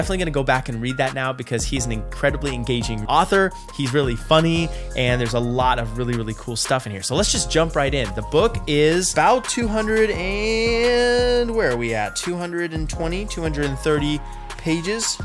definitely gonna go back and read that now because he's an incredibly engaging author. He's really funny and there's a lot of really, really cool stuff in here. So let's just jump right in. The book is about 200 and where are we at? 220, 230 pages.